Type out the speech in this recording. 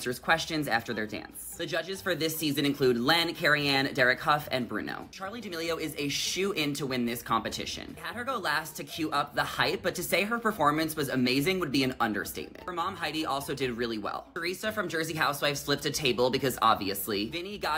questions after their dance. The judges for this season include Len, Carrie Ann, Derek Hough, and Bruno. Charli D'Amelio is a shoe-in to win this competition. I had her go last to cue up the hype, but to say her performance was amazing would be an understatement. Her mom Heidi also did really well. Teresa from Jersey Housewives flipped a table because obviously. Vinny got